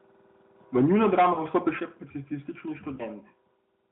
V njuno dramo vstopi še pacifistični Študent ...